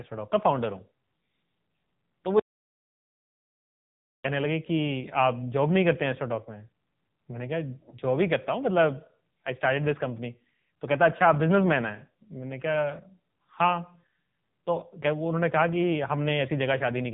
एस्ट्रोडॉक का फाउंडर हूँ तो वो कहने लगे कि आप जॉब नहीं करते हैं एस्ट्रोडॉक में मैंने कहा जॉब ही करता हूँ मतलब आई स्टार्टेड दिस कंपनी तो कहता अच्छा आप बिजनेस मैन है मैंने कहा हाँ तो कह वो उन्होंने कहा कि हमने ऐसी जगह शादी नहीं